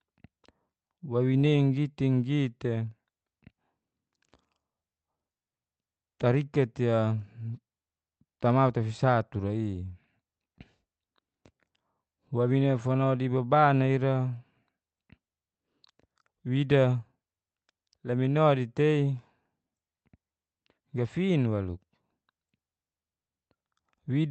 wawina i nggi te nggi te tarikat i a ta mau tafisa tura i. wawina fano di baban a ira wida lamino di tei gafin waluk wida